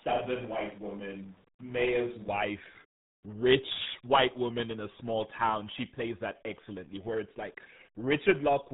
Southern white woman, mayor's wife, rich white woman in a small town. She plays that excellently, where it's like Richard Lockwood.